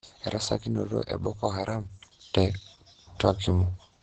Erasakinoto e Boko Haram te takwimu.